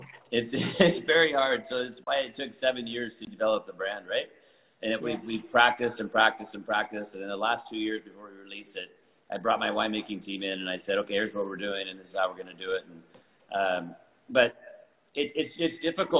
It's, it's very hard. So it's why it took seven years to develop the brand, right? And yeah. we, we practiced and practiced and practiced. And in the last two years before we released it, I brought my winemaking team in and I said, okay, here's what we're doing and this is how we're going to do it. And, um, but it, it's it's difficult,